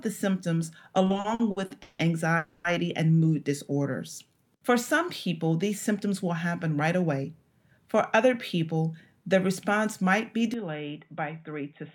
the symptoms, along with anxiety and mood disorders. For some people, these symptoms will happen right away. For other people, the response might be delayed by three to six months.